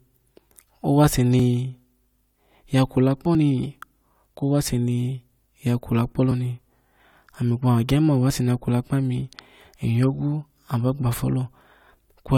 owaseni ya kula kponi kwo ease ni ya kla kpoloni ami kuma agyohi wase ni ya kla kpami nyyogu aba gyofolo kwe